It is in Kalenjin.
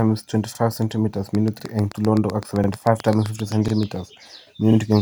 75x25cm minutik eng' tulondok, ak 75 x 50cm minutik